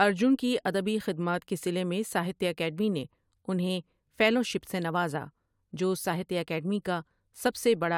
ارجن کی ادبی خدمات کے صلے میں ساہتیہ اکیڈمی نے انہیں فیلوشپ سے نوازا جو ساہتیہ اکیڈمی کا سب بڑا